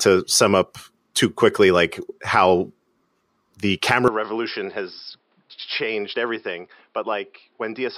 to sum up too quickly, like how the camera revolution has changed everything, but like when